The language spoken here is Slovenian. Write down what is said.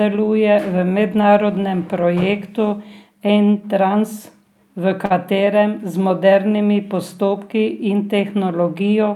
sodeluje v mednarodnem projektu Entrans, v katerem z modernimi postopki in tehnologijo